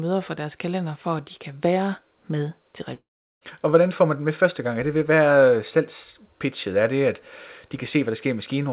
møder fra deres kalender, for at de kan være med til review. Og hvordan får man det med første gang? Er det ved at være selv pitchet? Er det, at de kan se, hvad der sker i maskinrummet?